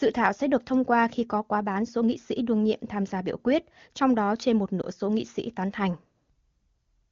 Dự thảo sẽ được thông qua khi có quá bán số nghị sĩ đương nhiệm tham gia biểu quyết, trong đó trên một nửa số nghị sĩ tán thành.